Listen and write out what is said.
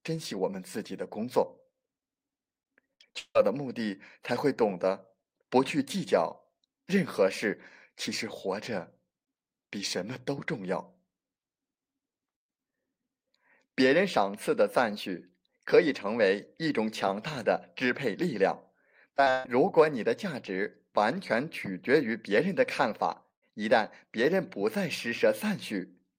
珍惜我们自己的工作。去到的目的，才会懂得不去计较任何事。其实活着比什么都重要。别人赏赐的赞许可以成为一种强大的支配力量，但如果你的价值完全取决于别人的看法，一旦别人不再施舍赞许，